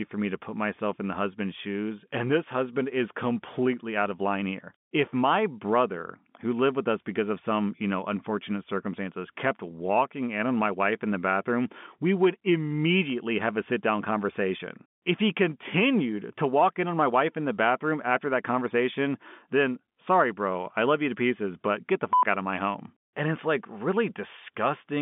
for me to put myself in the husband's shoes. And this husband is completely out of line here. If my brother, who lived with us because of some, you know, unfortunate circumstances, kept walking in on my wife in the bathroom, we would immediately have a sit down conversation. If he continued to walk in on my wife in the bathroom after that conversation, then sorry, bro, I love you to pieces, but get the fuck out of my home. And it's like really disgusting